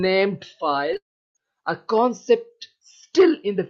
named files, a concept still in the